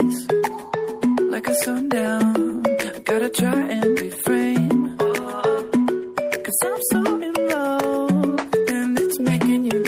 'Cause I'm sundown I gotta try and refrain Cause I'm so in love And it's making you